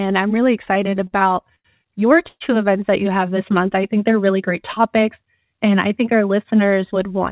I'm really excited about your two events that you have this month. I think they're really great topics. And I think our listeners would want